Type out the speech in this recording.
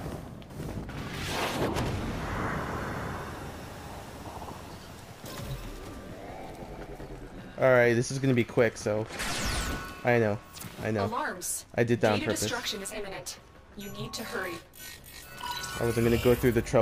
Alright, this is gonna be quick, so... I know. I know. Alarms. I did that Data on purpose. destruction is imminent. You need to hurry. I wasn't gonna go through the trouble